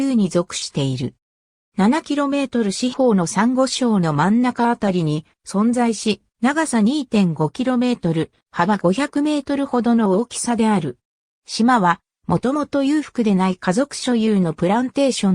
州に属している。7km 四方のサンゴ礁の真ん中あたりに存在し、長さ 2.5km、幅 500m ほどの大きさである。島は、もともと裕福でない家族所有のプランテーション